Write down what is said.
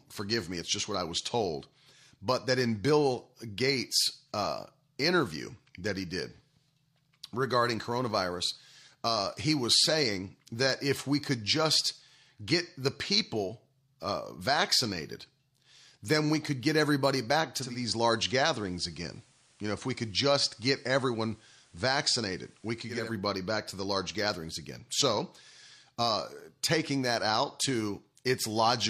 forgive me. It's just what I was told. But that in Bill Gates' uh, interview that he did regarding coronavirus, uh, he was saying that if we could just get the people uh, vaccinated, then we could get everybody back to these large gatherings again. You know, if we could just get everyone vaccinated, we could get everybody back to the large gatherings again. So, uh, taking that out to its logical